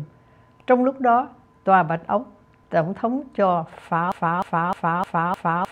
Trong lúc đó, Tòa Bạch Ốc, Tổng thống cho pháo